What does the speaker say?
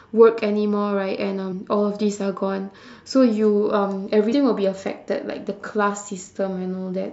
work anymore right and um all of these are gone so you um everything will be affected like the class system and all that